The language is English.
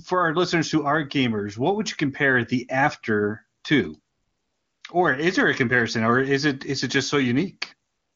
for our listeners who are gamers, what would you compare the After to, or is there a comparison, or is it is it just so unique?